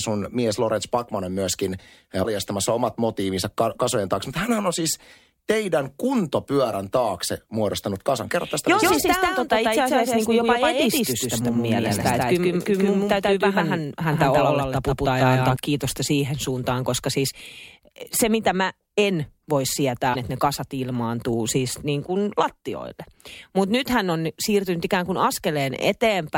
sun mies Lorenz Pakmanen myöskin paljastamassa omat motiivinsa kasojen taakse. Mutta hän on siis teidän kuntopyörän taakse muodostanut kasan. Kerro tästä Joo, lisää. siis tämä on tota itse asiassa niinku jopa edistystä mun mielestä. Mm. kyllä, kyllä mun täytyy vähän häntä olalle taputtaa ja antaa kiitosta siihen suuntaan, koska siis se, mitä mä en voi sietää että ne kasat ilmaantuu siis niin kuin lattioille. Mutta nythän on siirtynyt ikään kuin askeleen eteenpäin